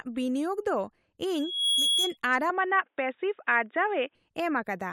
ᱵᱤᱱᱤᱭᱳᱜ ᱫᱚ ᱤᱧ ᱢᱤᱫᱴᱟᱝ ᱟᱨᱟᱢ ᱟᱱᱟᱜ ᱯᱮᱥᱤᱵᱷ ᱟᱨᱡᱟᱹᱣᱮ ᱮᱢ ᱟᱠᱟᱫᱟ